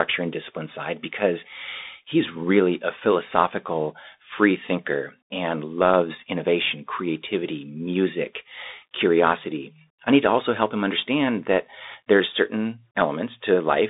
structure and discipline side because he's really a philosophical free thinker and loves innovation, creativity, music, curiosity. I need to also help him understand that there's certain elements to life,